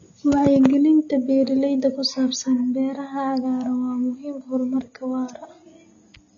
Wacyigelinta beeraleyda ku saabsan beeraha cagaaran waa muhiim horumarka waara.